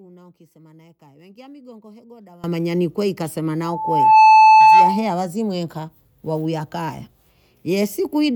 huu nae kisema nae kae, waingia migongo hegoda wamanya ni kweyi kasema nao kweyi, ziya heya wazimwenka wauya kaya, ye siku hida